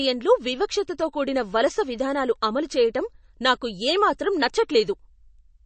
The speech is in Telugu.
వివక్షతతో కూడిన వలస విధానాలు అమలు చేయటం నాకు ఏమాత్రం నచ్చట్లేదు.